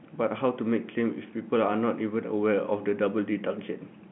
but how to make claim if people are not even aware of the double deduction